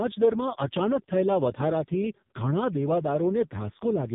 વ્યાજદરમાં અચાનક થયેલા વધારાથી ઘણા દેવાદારોને ધ્રાસ્કો લાગ્યો